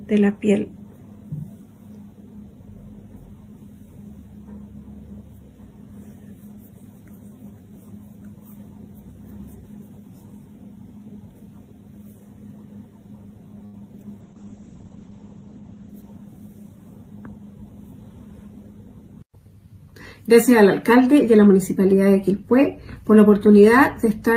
de la piel Gracias al alcalde y a la municipalidad de Quilpué por la oportunidad de estar